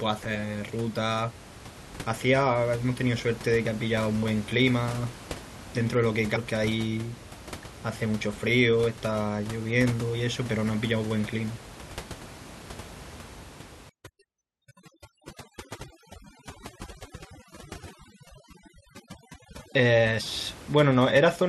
pues hacer rutas. Hacía, hemos tenido suerte de que ha pillado un buen clima dentro de lo que porque ahí hace mucho frío, está lloviendo y eso, pero no ha pillado buen clima. Es, bueno, no, era zona